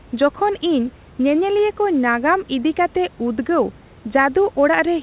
ᱡᱚᱠᱷᱚᱱ ᱤᱧ ᱧᱮᱧᱮᱞᱤᱭᱟᱹ ᱠᱚ ᱱᱟᱜᱟᱢ ᱤᱫᱤ ᱠᱟᱛᱮ ᱩᱫᱜᱟᱹᱣ , ᱡᱟᱹᱫᱩ ᱚᱲᱟᱜ ᱨᱮ